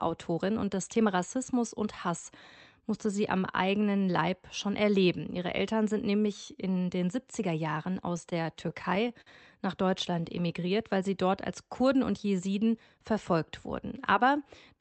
Buchautorin und das Thema Rassismus und Hass musste sie am eigenen Leib schon erleben. Ihre Eltern sind nämlich in den 70er Jahren aus der Türkei nach Deutschland emigriert, weil sie dort als Kurden und Jesiden verfolgt wurden. Aber